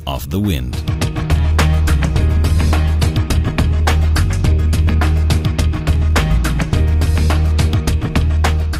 of the wind.